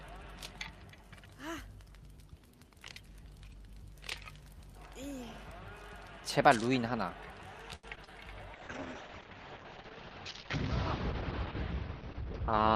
제발 루인 하나